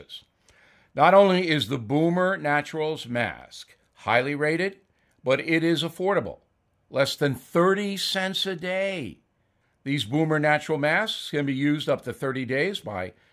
Not only is the Boomer Naturals mask highly rated, but it is affordable, less than 30 cents a day. These Boomer Natural masks can be used up to 30 days by